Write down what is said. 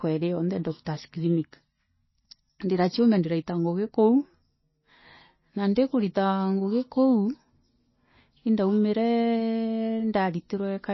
yaari yoonthe doctors clinic ndira ndiraciumia ndiraritangugi kou na ndii karita ngugi kou indaumire ndaciancua